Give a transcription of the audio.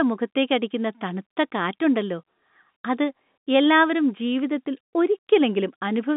മുഖത്തേക്ക് അടിക്കുന്ന തണുത്ത കാറ്റ് ഉണ്ടല്ലോ അത് എല്ലാവരും ജീവിതത്തിൽ ഒരിക്കലെങ്കിലും